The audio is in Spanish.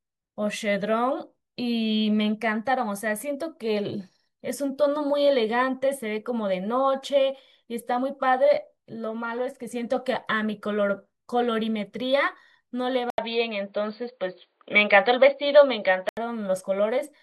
o chedrón y me encantaron. O sea, siento que el- es un tono muy elegante, se ve como de noche y está muy padre. Lo malo es que siento que a mi color, colorimetría no le va bien. Entonces, pues me encantó el vestido, me encantaron los colores,